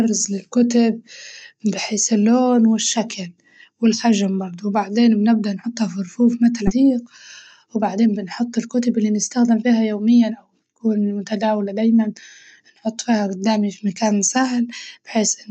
فرز للكتب بحيس اللون والشكل والحجم برضه، وبعدين نبدا نحطها في رفوف متلاً صناديق وبعدين بنحط الكتب اللي نستخدم بيها يومياً أو تكون متداولة دايماً نحط فيها قدامي في مكان سهل بحيس